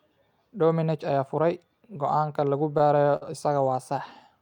Domenech ayaa furay: "Go'aanka lagu baarayo isaga waa sax.